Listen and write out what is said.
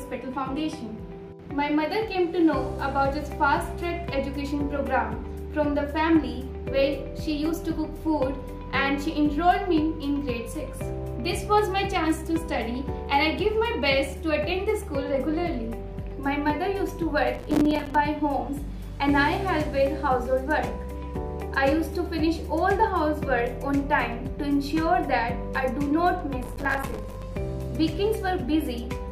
Petal Foundation. My mother came to know about its fast track education program from the family where she used to cook food and she enrolled me in grade 6. This was my chance to study and I give my best to attend the school regularly. My mother used to work in nearby homes and I help with household work. I used to finish all the housework on time to ensure that I do not miss classes. Weekends were busy